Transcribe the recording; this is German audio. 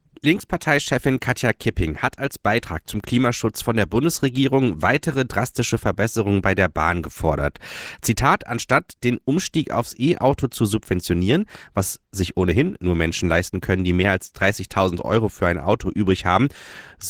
Linksparteichefin Katja Kipping hat als Beitrag zum Klimaschutz von der Bundesregierung weitere drastische Verbesserungen bei der Bahn gefordert. Zitat, anstatt den Umstieg aufs E-Auto zu subventionieren, was sich ohnehin nur Menschen leisten können, die mehr als 30.000 Euro für ein Auto übrig haben,